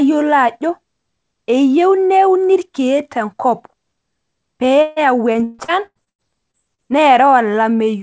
atayiolo ajo, eyieu neuni irkeek te nkop, pee eyau enchan neeta olameyu.